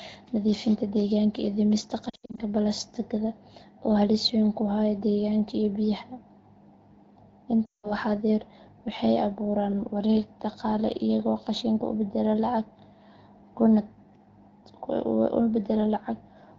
nadiifinta deegaanka iyo dhimista qashinka balaastikada oo halis weyn ku haya deegaanka iyo biyaha. Intaa waxaa dheer, waxay abuuraan wareeg dhaqaale iyaga oo qashinka u beddela lacag